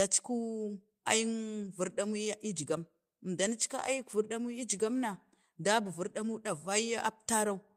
datch ku ayang virdamin ee gam, əmdan nweka ayuk virdamun ech gam na dabu virdamu, davayya aptarau,